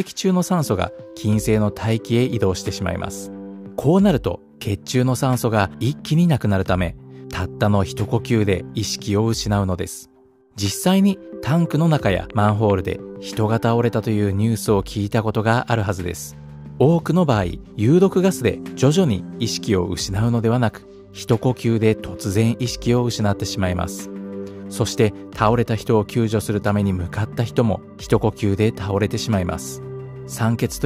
液中の酸素が金星の大気へ移動してしまいますこうなると血中の酸素が一気になくなるためたったの一呼吸で意識を失うのです実際にタンクの中やマンホールで人が倒れたというニュースを聞いたことがあるはずです多くの場合有毒ガスで徐々に意識を失うのではなく一呼吸で突然意識を失ってしまいますそして倒れた人を救助するために向かった人も一呼吸で倒れてしまいます酸欠と